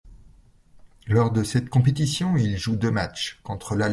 Lors de cette compétition, il joue deux matchs, contre